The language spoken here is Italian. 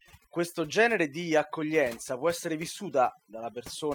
questo genere di accoglienza può essere vissuta dalla persona